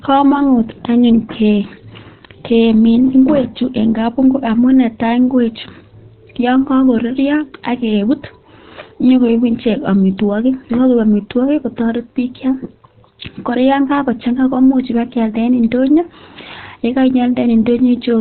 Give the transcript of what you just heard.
komunt anyun kemin ngwechu en kapungui amun netai ngwechu yon kagoruryo ak kebut konyokoigu ichek amitwogik. Ye kagoik amitwogik kotoret biik kyam. Kora yon kagochang'a koimuch kebkealda en ndonyo ye kainye alde en ndonyo